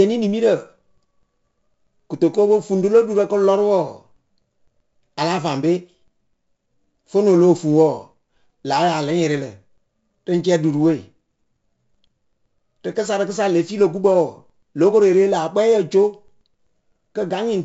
zieni nimirǝ kɨto ko po fuŋɖɨ lo ɖurǝ kɨ lɔrɨ wɔɔ, a la faŋ be fonuŋ o lóo fuŋ wɔɔ, la ya lɨŋ yɩrɩ lǝ lɨŋ cɛ ɖurɨwe. Rɨkɨsarɨkɨsa le fi lö gukpǝ wɔɔ, lóo koree re la akpɛɛyǝ jo, kɨ ga nyɩŋ